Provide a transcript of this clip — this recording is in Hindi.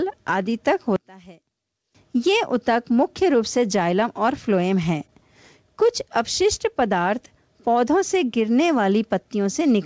आदि तक होता है ये उतक मुख्य रूप से जाइलम और फ्लोएम है कुछ अपशिष्ट पदार्थ पौधों से गिरने वाली पत्तियों से निकल